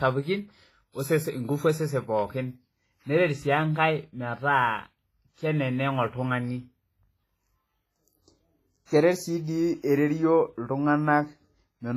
sapukin, osesen ngufu osesen pookin, neret sii enkae metaa keneng' oltungani. Keret sii dii ererio ltunganak